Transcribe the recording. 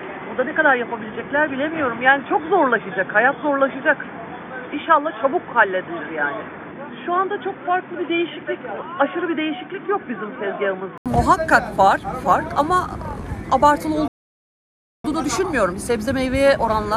da ne kadar yapabilecekler bilemiyorum. Yani çok zorlaşacak. Hayat zorlaşacak. İnşallah çabuk halledilir yani. Şu anda çok farklı bir değişiklik, aşırı bir değişiklik yok bizim tezgahımızda. Muhakkak var, fark ama abartılı olduğunu düşünmüyorum. Bir sebze meyveye oranla,